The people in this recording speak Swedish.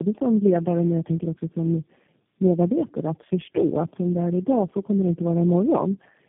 som ledare men jag tänker också som medarbetare att förstå att som det är idag så kommer det inte vara imorgon.